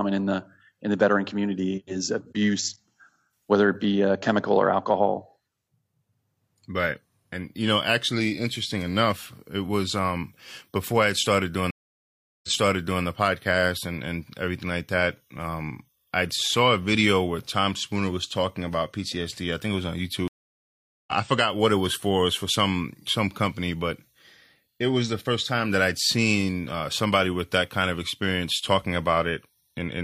in the in the veteran community is abuse, whether it be uh, chemical or alcohol Right. And you know, actually, interesting enough, it was um, before I had started doing the podcast and and everything like that. Um, I saw a video where Tom Spooner was talking about PTSD. I think it was on YouTube. I forgot what it was for. It was for some some company, but it was the first time that I'd seen uh, somebody with that kind of experience talking about it in in